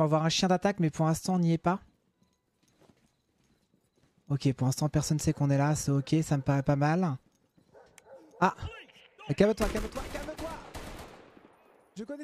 avoir un chien d'attaque, mais pour l'instant, on n'y est pas. Ok, pour l'instant, personne ne sait qu'on est là, c'est ok, ça me paraît pas mal. Ah euh, Calme-toi, calme-toi, calme-toi Je connaissais